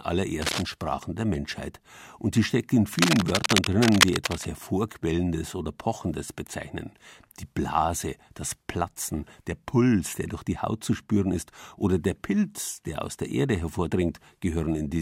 allerersten Sprachen der Menschheit. Und sie steckt in vielen Wörtern drinnen, die etwas Hervorquellendes oder Pochendes bezeichnen. Die Blase, das Platzen, der Puls, der durch die Haut zu spüren ist, oder der Pilz, der aus der Erde hervordringt, gehören in